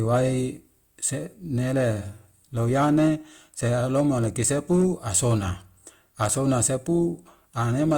wai si nele loyane se loma nikiki sepu asone, ason sepu anemata